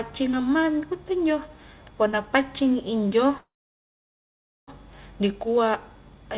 paccingang mami kutte njo, punna paccingi injo dikua